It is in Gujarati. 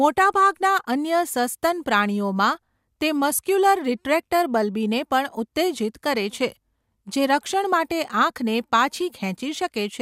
મોટાભાગના અન્ય સસ્તન પ્રાણીઓમાં, તે મસ્ક્યુલસ રીટ્રેક્ટર બલ્બીને પણ ઉત્તેજિત કરે છે, જે રક્ષણ માટે આંખને પાછી ખેંચી શકે